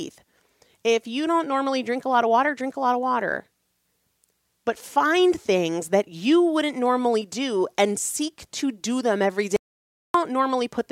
If you don't normally drink a lot of water, drink a lot of water but find things that you wouldn't normally do and seek to do them every day. don't normally put the